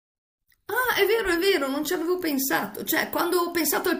Ah, è vero, è vero, non ci avevo pensato. Cioè, quando ho pensato al